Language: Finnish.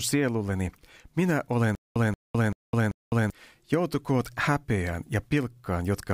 sielulleni, minä olen Joutukoot häpeään ja pilkkaan, jotka